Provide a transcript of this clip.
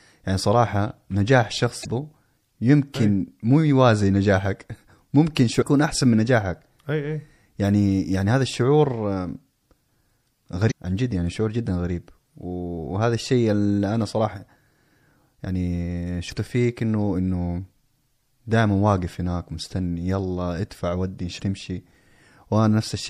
يعني صراحه نجاح شخص تحبه يمكن أي. مو يوازي نجاحك ممكن شعوره يكون احسن من نجاحك اي اي يعني يعني هذا الشعور آه، غريب عن جد يعني شعور جدا غريب وهذا الشيء اللي انا صراحه يعني شفته فيك انه انه دائما واقف هناك مستني يلا ادفع ودي ان شاء تمشي وانا نفس الشيء